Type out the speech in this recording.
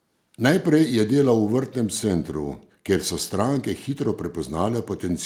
Najprej je delal v vrtnem centru, kjer so stranke hitro prepoznale potencial